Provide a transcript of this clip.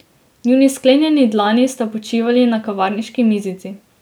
Njuni sklenjeni dlani sta počivali na kavarniški mizici.